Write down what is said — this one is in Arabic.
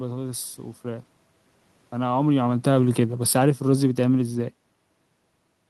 بطاطس وفراخ انا عمري ما عملتها قبل كده بس عارف الرز بيتعمل ازاي